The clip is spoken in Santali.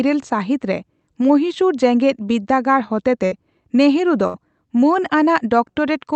ᱤᱨᱟᱹᱞ ᱥᱟᱹᱦᱤᱛ ᱨᱮ ᱢᱚᱦᱤᱥᱩᱨ ᱡᱮᱜᱮᱫ ᱵᱤᱫᱽᱫᱟᱹᱜᱟᱲ ᱦᱚᱛᱮᱛᱮ ᱱᱮᱦᱩᱨᱩ ᱫᱚ ᱢᱟᱹᱱ ᱟᱱᱟᱜ ᱰᱚᱠᱴᱚᱨᱮᱴ ᱠᱚ